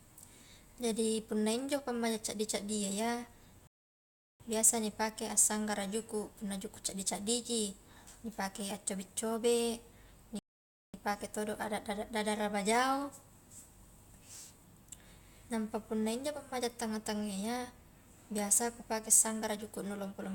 jadi injo pammaja caddi-caddia iya biasa nipake assanggara juku punna juku caddi-caddiji nipake a cobe-cobe, nipake todo a dada-dadara bajao, nampa punna injo pammaja tanga-tangaya ia biasa kupake sanggara juku nu